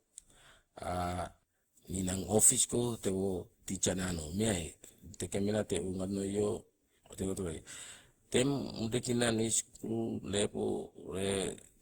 ninang opis go titsa naano meai, teke mela tewonga onolitowai. Teng mudekinanis sukulu lepo